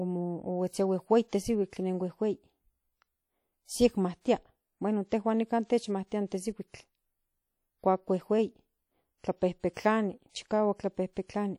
mo huetsia huejeu tesihuitl huejuei sek maktia bueno intejuan nikan kishmatia antes tesihuitl kuak huejuei tlapejpetlani chikahuak tlapejpetlani